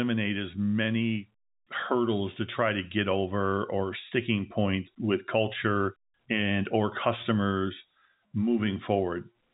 eliminate as many hurdles to try to get over or sticking point with culture and or customers moving forward.